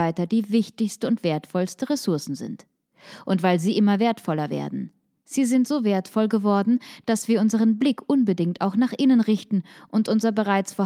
die wichtigste und wertvollste Ressourcen sind. Und weil sie immer wertvoller werden. Sie sind so wertvoll geworden, dass wir unseren Blick unbedingt auch nach innen richten und unser bereits